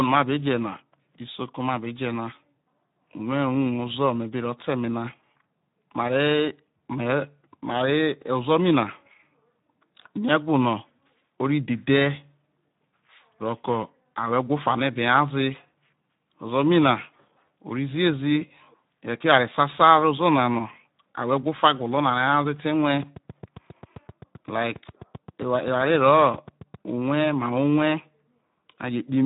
ma beje na isoko ma beje na erounu ozo me bero ta eme na mare mare ozo ma na yo ewho no oro dhedhe role ahwo ewho fano abe nyaze ozo mai na orro ziezi eghere ke eware sasa rro ozo na no ahwo ewho ofa golo no are nyaze te rue like eware woho unwe ma wo unwe no a je kpe